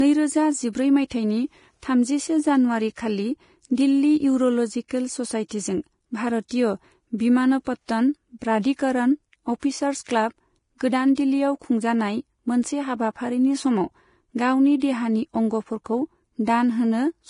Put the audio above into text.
नै रोजा जिब्रै माइथायनि थामजिसे जानुवारिखालि दिल्ली इउर'लजिकेल ससाइटिजों भारतीय भिमानपत्तन प्राधिकरण, अफिसार्स क्लाब, गोदान दिल्लीआव खुंजानाय मोनसे हाबाफारिनि समाव गावनि देहानि अंगफोरखौ दान होनो